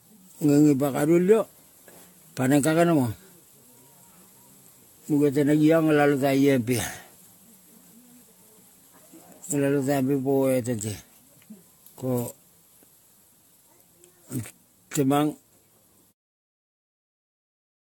nge nge ganuol io paneng ka genemo munge teneng iong ngelalo taimpe. Ngelalo taimpe po tentea ko temang karovue